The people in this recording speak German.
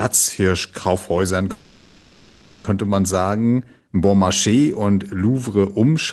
Platzhirsch-Kaufhäusern, könnte man sagen, Beaumarchais und Louvre umschauen,